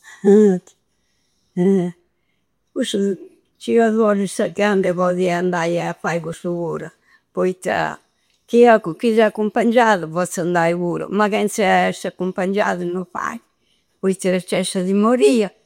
Ah! Ah! Cussu ci ada a olli sa gana de podi andai a fai custu pura, poitta. Chia, chi s'accumpangiada pozzu andai pura. Ma chenze a esse accumpangiada, no faidi. Poitta c'è sa timmoria,